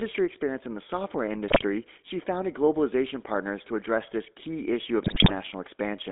industry experience in the software industry, she founded Globalization Partners to address this key key issue of international expansion.